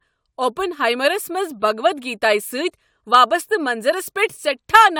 "open ہائیمر"س منٛز بھگود گیتایہ سٕتۍ وابسطہٕ منظرس پیٹھ سیٹھاہ